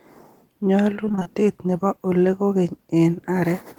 nyalunatet nebo ole kogeny en arek